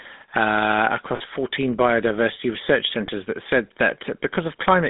uh, across 14 biodiversity research centres that said that because of climate